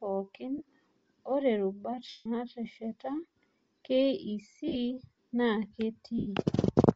pookin, ore rubat naatesheta KEC naa keetii.